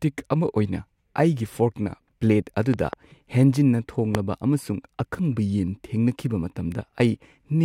critic ꯑꯃ ꯑꯣꯏꯅ, ꯑꯩꯒꯤ ꯐꯣꯔꯛꯅ ꯄ꯭ꯂꯦꯠ ꯑꯗꯨꯗ ꯍꯦꯟꯖꯤꯟꯅ ꯊꯣꯡꯂꯕ ꯑꯃꯁꯨꯡ ꯑꯀꯪꯕ ꯌꯦꯟ ꯊꯦꯡꯅꯈꯤꯕ ꯃꯇꯝꯗ ꯑꯩ